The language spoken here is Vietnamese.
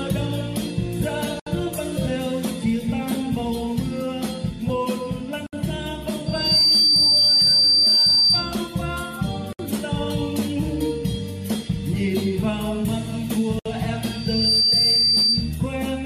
đông ra cứ bắn theo chia tan màu mưa một lần ra bóng bay của em là bao bao đông nhìn vào mắt của em giờ đây khoe